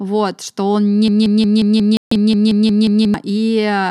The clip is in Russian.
вот, что он не и,